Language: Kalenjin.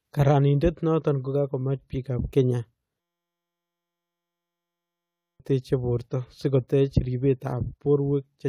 Karanindeet noton kokamach biik ab Kenya chetecho borto sikotech ribeet ab borweek